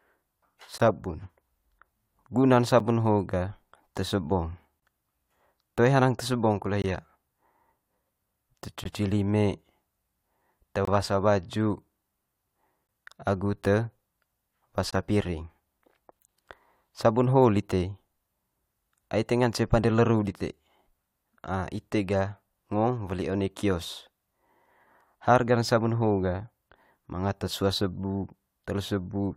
sabun guna'n sabun ho ga te sebong. Toe hanang te sebong kole hia te cuci lime, te wasa baju agu te wasa piring. Sabun ho'o lite ai te ngance pande le ru dite ite gah ngo weli one kios. Harga'n ne sabun ho gah manga ata sua sebu, telu sebu,